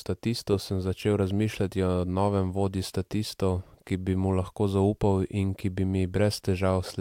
statistov, sem začel razmišljati o novem vodji statistov, ki bi mu lahko zaupal in ki bi mi brez težav